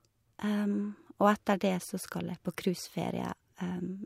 Og etter det så skal jeg på cruiseferie med